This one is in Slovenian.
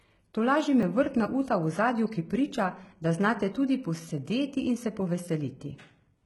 Tolaži me vrtna uta v ozadju, ki priča, da znate tudi posedeti in se poveseliti.